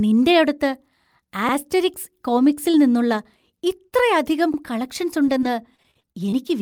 നിൻ്റെയടുത്ത് Asterix കോമിക്സില്‍ നിന്നുള്ള ഇത്രയധികം കളക്ഷൻസ് ഉണ്ടെന്ന് എനിക്ക്